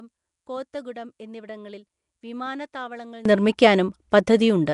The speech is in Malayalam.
കോത്തഗുഡം എന്നിവിടങ്ങളിൽ വിമാനത്താവളങ്ങൾ നിർമ്മിക്കാനും പദ്ധതിയുണ്ട്.